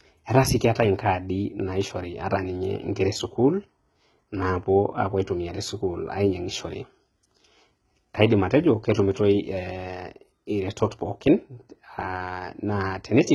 Etaa sii keetai nkaadi naishori ata ninye nkerra esukul naapoo apo aitumia te sukul ang'ashore. Kaidim atojo ketumutoi eretoto pookin aah tenetii